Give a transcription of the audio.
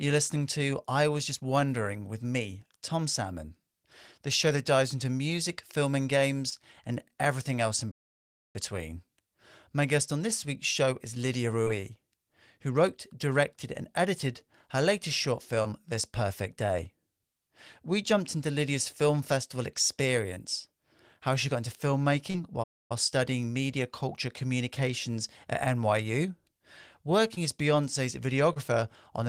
You're listening to I Was Just Wondering with me, Tom Salmon, the show that dives into music, film, and games, and everything else in between. My guest on this week's show is Lydia Rui, who wrote, directed, and edited her latest short film, This Perfect Day. We jumped into Lydia's film festival experience, how she got into filmmaking while studying media culture communications at NYU working as Beyonce's videographer on the